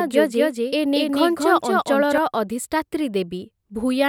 ଯେ ଏ ନିଘଞ୍ଚ ଅଞ୍ଚଳର ଅଧିଷ୍ଠାତ୍ରୀଦେବୀ 'ଭୂୟାଣୀ'